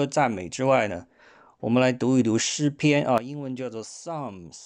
赞美之外呢，我们来读一读诗篇啊，英文叫做 Psalms